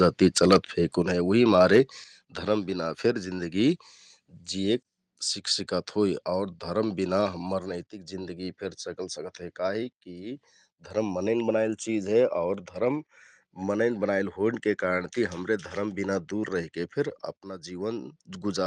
ति चलत फेकुन हे उहिकमारे धरम बिना फेक जिन्दगि जियेक सिख सकत होइ । आउर धरम बिना हम्मर नैतिक जिन्दगि फेक चल सिकत हे । काहिकि धरम मनैंन बनाइल चिझ हे आउर धरम मनैंन बनाइल होइलके कारणति हमरे धरम बिना दुर रैहके फेर जिवन गुजार